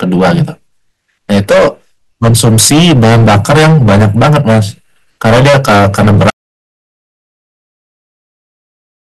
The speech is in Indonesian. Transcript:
Kedua gitu. Nah, itu konsumsi bahan bakar yang banyak banget, Mas. Karena dia ka- karena berat Tiger